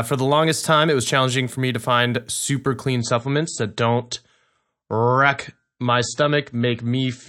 for the longest time, it was challenging for me to find super clean supplements that don't wreck my stomach, make me